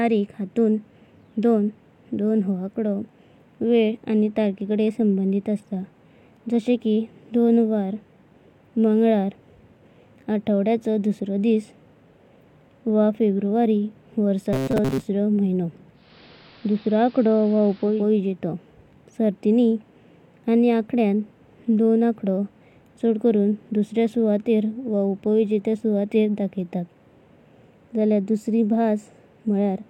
तारीका हातुना दोन। दोन हो अंकडो वेला आनी तारखांकडेनाया संबंधिता असता। जाशे कि दोन वरण, मंगलारा आथवडेयाचो दुसरो दिस, वा फेब्रुवरी वर्षाचो दुसरो म्हयानो। दुसरो अंकडो वा उपविजेतो। सार्तिनी आनी अंकडेयानी दोन अंकडो चाड करून दुसरे सुवातेका वा उपविजेते सुवातेका दाखयता। दुसरी भाष।